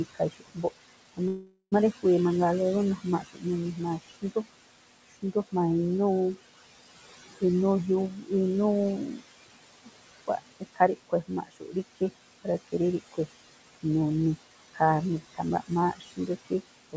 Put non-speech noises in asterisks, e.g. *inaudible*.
ikhaa i̱xu̱ꞌmbúꞌ. Jamí má rí e̱jui̱i mangaa, luégó najmaꞌxu̱ꞌ nu̱ni̱ jma̱a xndú, xndú jma̱a inúú, inúú *unintelligible* ikhaa ríꞌkhui̱ ejmaꞌxu̱ꞌ rí ikhí, para que rí ríꞌkhui̱, nu̱ni̱ ikhaa, nu̱ri̱ꞌtha̱ra̱ꞌmááꞌ xndú ikhí, o̱